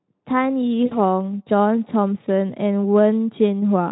Tan Yee Hong John Thomson and Wen Jinhua